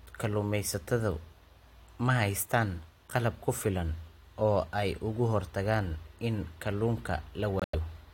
kalluumaysatadu ma haystaan ??qalab ku filan oo ay uga hortagaan in kalluunka la waayo.